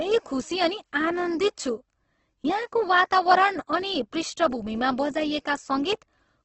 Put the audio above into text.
खुसी अनि आनन्दित छु, यहाँको वातावरण अनि पृष्ठभूमिमा बजाइएका सङ्गीत